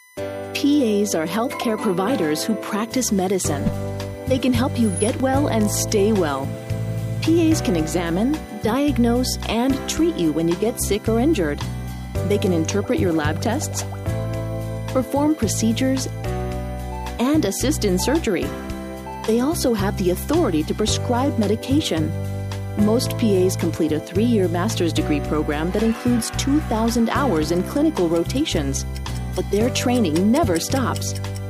PAs are healthcare providers who practice medicine. They can help you get well and stay well. PAs can examine, diagnose, and treat you when you get sick or injured. They can interpret your lab tests, perform procedures, and assist in surgery. They also have the authority to prescribe medication. Most PAs complete a three-year master's degree program that includes 2,000 hours in clinical rotations but their training never stops.